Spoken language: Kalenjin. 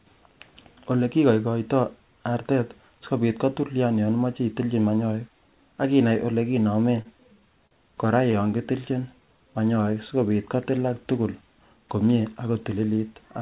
olekikoikoito artet sikobiit kotulian yoon imoche itilchi manyoek, akinai olekinomen kora yoon ketilchin manyoek sikobiit kotilak tukul komnyee AK ko tililit